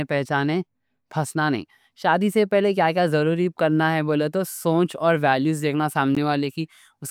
پہچانے پھنسنا نہیں۔ شادی سے پہلے کیا کیا ضروری کرنا ہے بولے تو، سوچ اور ویلیوز دیکھنا، سامنے والے کی اس